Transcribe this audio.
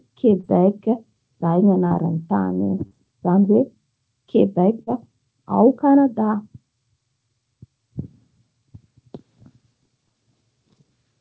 tsar hoan'ny mpiasa avao koa.